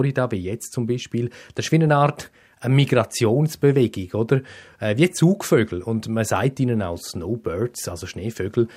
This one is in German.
Florida, wie jetzt zum Beispiel. Das ist wie eine Art eine Migrationsbewegung, oder? Äh, wie Zugvögel. Und man sagt ihnen auch Snowbirds, also Schneevögel.